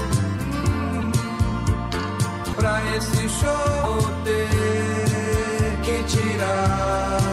esse show vou ter que tirar